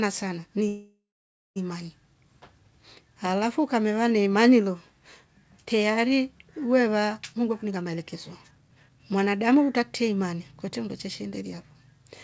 ni mai alafu ukameva ni manilo teari hueva mungu akuninga maelekezo mwanadamu utateimane kwete undocho shendiliafo